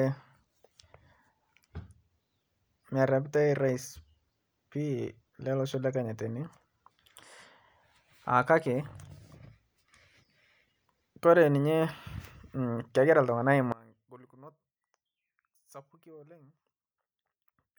merepitai rais pii le losho lekenya tene kake Kore ninye kegira ltungak aimaa ngolikinot sapuki oleng